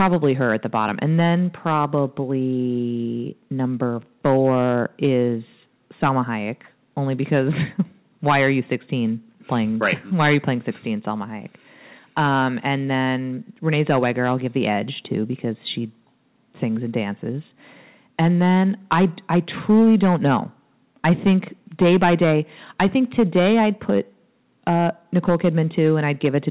probably her at the bottom. And then probably number four is Salma Hayek, only because why are you 16? playing? Right. why are you playing 16 Salma Hayek? Um, and then Renee Zellweger, I'll give the edge to because she sings and dances. And then I, I truly don't know. I think day by day, I think today I'd put uh, Nicole Kidman too, and I'd give it to